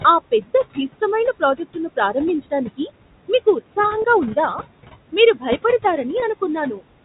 ఆ పెద్ద, క్లిష్టమైన ప్రాజెక్టును ప్రారంభించడానికి మీకు ఉత్సాహంగా ఉందా? మీరు భయపడతారని అనుకున్నాను..